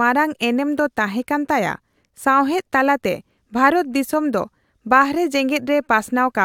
ᱢᱟᱨᱟᱝ ᱮᱱᱮᱢ ᱫᱚ ᱛᱟᱸᱦᱮ ᱠᱟᱱ ᱛᱟᱭᱟ ᱥᱟᱸᱣᱦᱮᱫ ᱛᱟᱞᱟᱛᱮ ᱵᱷᱟᱨᱚᱛ ᱫᱤᱥᱚᱢ ᱫᱚ ᱵᱟᱦᱨᱮ ᱡᱮᱸᱜᱮᱫᱨᱮ ᱯᱟᱥᱱᱟᱣ